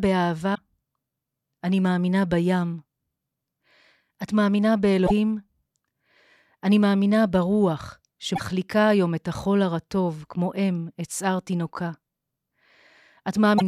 באהבה? אני מאמינה בים. את מאמינה באלוהים? אני מאמינה ברוח שמחליקה היום את החול הרטוב כמו אם את שיער תינוקה. את מאמינה